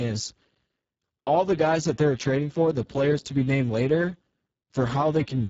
is all the guys that they are trading for, the players to be named later, for how they can